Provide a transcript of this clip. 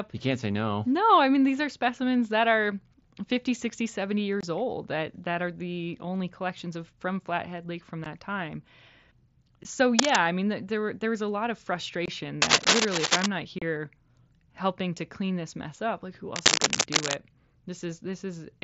up. You can't say no. No, I mean, these are specimens that are 50, 60, 70 years old that, that are the only collections of from Flathead Lake from that time. So yeah, I mean the, there were, there was a lot of frustration that literally if I'm not here helping to clean this mess up, like who else is going to do it? This is this is